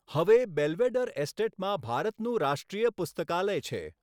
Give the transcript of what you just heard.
હવે, બેલ્વેડેર એસ્ટેટમાં ભારતનું રાષ્ટ્રીય પુસ્તકાલય છે.